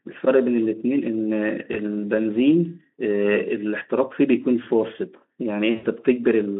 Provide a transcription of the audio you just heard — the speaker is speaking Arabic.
الفرق بين الاتنين ان البنزين آه، الاحتراق فيه بيكون فورسد يعني بتجبر ال...